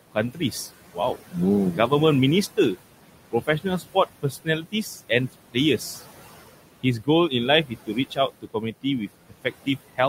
countries. Wow. Whoa. Government minister, professional sport personalities and players. His goal in life is to reach out to community with effective health